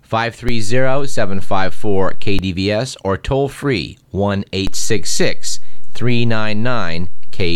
530 754 KDVS or toll free 1 866 399